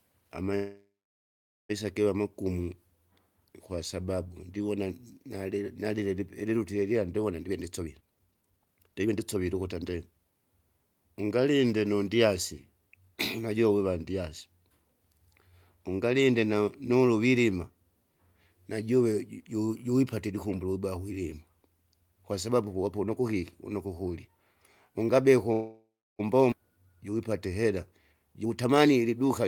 Amaisa giva makumu, kwasababu ndiwona n- nalile nalile lipe ililutire lyandivona ndive ndisovile. Ndive ndisovile ukuti ande, ungalinde nundyasi najuwuwa ndyasi, ungalinde na nuluvilima, najuve ju- ju- juwipatire ikumbulu ba kwilima. Kwasababu kuwapo nukukiki unukukulya, ungabie kumbombo, juwipate hera, juvutamani iliduka